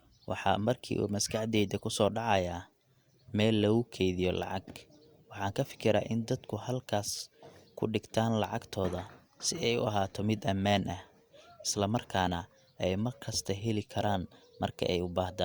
waxaa markiiba maskaxdayda ku soo dhacaya meel lagu kaydiyo lacag. Waxaan ka fikiraa in dadku halkaas ku dhigtaan lacagtooda si ay u ahaato mid ammaan ah, isla markaana ay markasta heli karaan marka ay u baahdaan.